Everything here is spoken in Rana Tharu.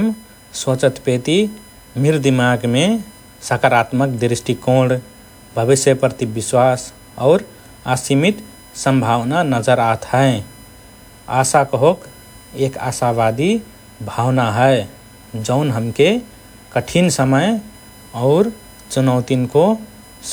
सोचतपेति मिर दिमागमे सकारात्मक दृष्टिकोण, भविष्यप्रति विश्वास और असिमित सम्भावना नजर आत हएँ । आशा कहोक एक आशावादी भावना हए जौन हमके कठिन समय और चुनौतीन्को